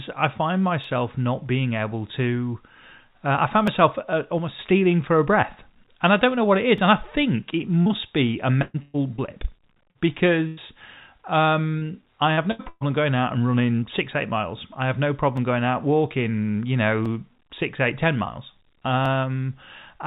I find myself not being able to. Uh, I find myself uh, almost stealing for a breath. And I don't know what it is. And I think it must be a mental blip because um, I have no problem going out and running six, eight miles. I have no problem going out walking, you know, six, eight, ten miles. Um,